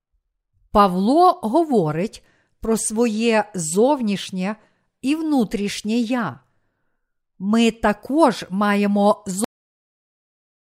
Павло говорить про своє зовнішнє і внутрішнє я. Ми також маємо